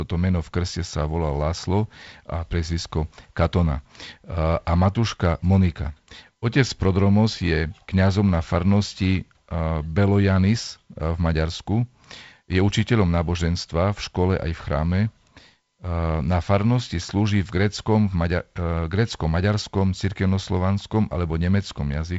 toto meno v krste, sa volal Laslo a prezvisko Katona. Eh, a matuška Monika. Otec Prodromos je kňazom na farnosti eh, Belojanis v Maďarsku. Je učiteľom náboženstva v škole aj v chráme. Na farnosti slúži v greckom, v maďa, greckom maďarskom, cirkevnoslovanskom alebo nemeckom jazyku.